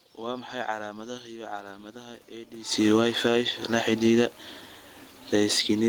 Waa maxay calaamadaha iyo calaamadaha ADCY5 la xidhiidha dyskinesia?